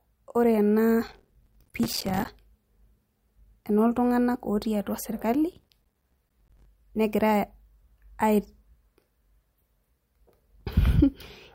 ore ena pisha enoo ltung'ana ootii serikali netii